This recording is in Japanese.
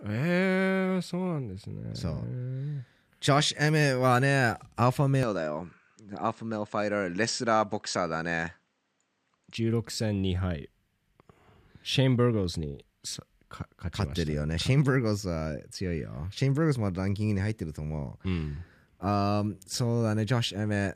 えー、そうなんですね。そう。Josh e m はね、アルファメオだよ。アルファメオファイター、レスラー、ボクサーだね。16戦2敗。シェーン・バーゴーズに勝勝ってるよね。シェイン・ブルゴスは強いよ。シェイン・ブルゴスもランキングに入ってると思う。うん、あそうだね、ジョシュ・エメ、